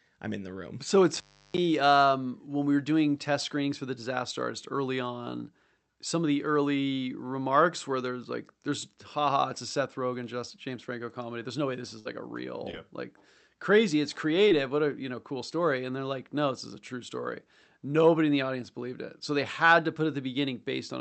I'm in the room." So it's funny um, when we were doing test screenings for the disaster artist early on. Some of the early remarks where there's like, "There's haha, it's a Seth Rogen, just James Franco comedy. There's no way this is like a real yeah. like." crazy it's creative what a you know cool story and they're like no this is a true story nobody in the audience believed it so they had to put at the beginning based on